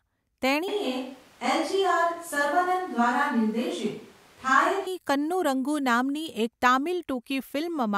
તેણીએ એલ.જી.આર. સરવનન દ્વારા નિર્દેશિત 'થાયેની કન્નૂરંગુ' નામની એક તામિલ ટૂંકી ફિલ્મમાં